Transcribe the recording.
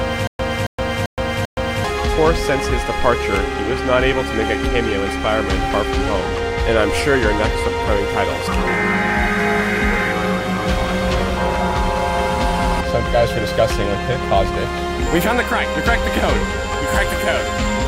For since his departure, he was not able to make a cameo in Spider-Man Far From Home, and I'm sure you're next upcoming titles. guys for discussing with Pit caused it. We found the crank. We cracked the code. We cracked the code.